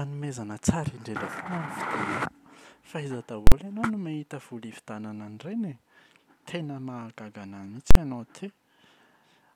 fanomezana tsara indrindra fa aiza daholo ianao no mahita vola hividianana an’ireny e? Tena mahagaga ana mihitsy ianao ity.